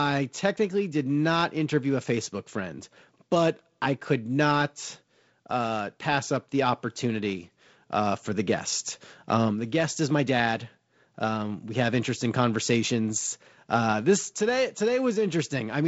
I technically did not interview a Facebook friend, but I could not uh, pass up the opportunity uh, for the guest. Um, the guest is my dad. Um, we have interesting conversations. Uh, this today today was interesting. I mean,